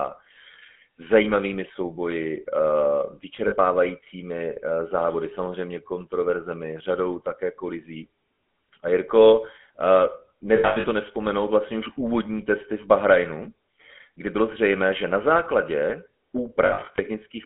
zajímavými souboji, e, vyčerpávajícími e, závody, samozřejmě kontroverzemi, řadou také kolizí. A Jirko, nedá mi to nevzpomenout vlastně už úvodní testy v Bahrajnu, kdy bylo zřejmé, že na základě úprav v technických